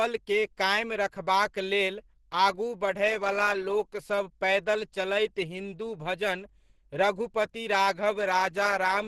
के कायम रखबाक लेल आगू बढ़यवला लोकसभ पैदल चलैत हिन्दू भजन रघुपति राघव राजा राम